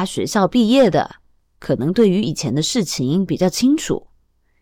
学校毕业的，可能对于以前的事情比较清楚。